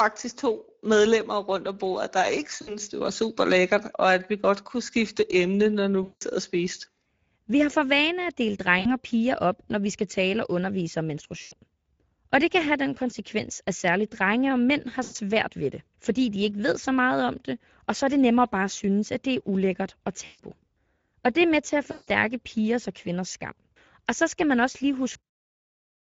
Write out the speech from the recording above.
faktisk to medlemmer rundt om bordet, der ikke syntes, det var super lækkert, og at vi godt kunne skifte emne, når nu sad og spiste. Vi har for vane at dele drenge og piger op, når vi skal tale og undervise om menstruation. Og det kan have den konsekvens, at særligt drenge og mænd har svært ved det, fordi de ikke ved så meget om det, og så er det nemmere bare at synes, at det er ulækkert og tabu. Og det er med til at forstærke pigers og kvinders skam. Og så skal man også lige huske på, at menstruation